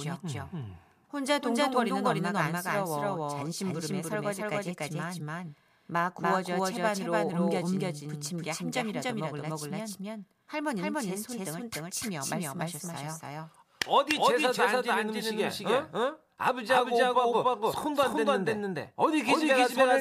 했죠. 음. 혼자 동동거리는 엄마가 안쓰러워 잔심부름에 설거지까지 했지만 막 구워져 채반으로 옮겨진 부침개 한 점이라도 먹을라 치면 할머니는 제 손등을 탁 치며 말씀하셨어요. 어디 제사도 안 지낸 음식에, 어? 아버지하고 오빠하고 손도 안 댔는데, 어디 기집애 그 가